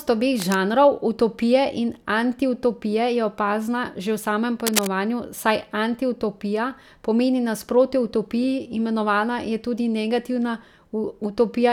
obeh žanrov, utopije in antiutopije, je opazna že v samem poimenovanju, saj antiutopija pomeni nasprotje utopiji, imenovana je tudi negativna utopija